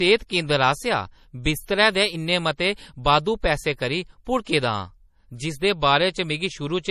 सेह्त केंदरै आसेआ बिस्तरै दे इन्ने मते बाद्धू पैसें करी भुड़के दा आं जिसदे बारे च मिगी शुरू च